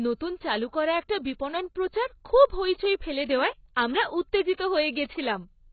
নতুন চালু করা একটা বিপণন প্রচার খুব হইচই ফেলে দেওয়ায় আমরা উত্তেজিত হয়ে গেছিলাম।